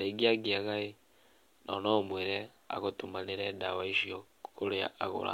rĩngĩ angĩaga ĩ, no no ũmwĩre agũtũmanĩre ndawa icio kũrĩa agũraga